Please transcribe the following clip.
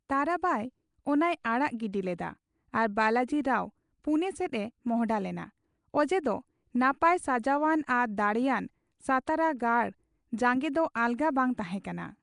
ᱛᱟᱨᱟᱵᱟᱭ ᱚᱱᱟᱭ ᱟᱲᱟᱜ ᱜᱤᱰᱤ ᱞᱮᱫᱟ, ᱟᱨ ᱵᱟᱞᱟᱡᱤ ᱨᱟᱣ ᱯᱩᱱᱮ ᱥᱮᱫ ᱮ ᱢᱚᱦᱰᱟ ᱞᱮᱱᱟ, ᱚᱡᱮ ᱫᱚ ᱱᱟᱯᱟᱭ ᱥᱟᱡᱟᱣᱟᱱ ᱟᱨ ᱫᱟᱲᱮᱭᱟᱱ ᱥᱟᱛᱟᱨᱟ ᱜᱟᱲ ᱡᱟᱜᱮ ᱫᱚ ᱟᱞᱜᱟ ᱵᱟᱝ ᱛᱟᱦᱮ ᱠᱟᱱᱟ ᱾